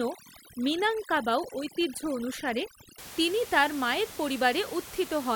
Minangkabau ঐতিহ্য অনুসারে তিনি তার মায়ের পরিবারে উত্থিত হন।